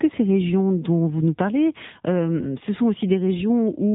que ces régions dont vous nous parlez, euh, ce sont aussi des régions où